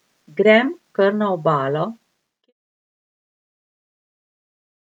Grem kar na obalo, kjer je bila zasidrana ladjica.